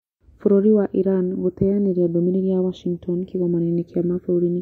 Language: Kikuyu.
Bũrũri wa Iran gũteyanĩria ndũmĩrĩri ya Washington Kĩgomano-inĩ kĩa mabũrũri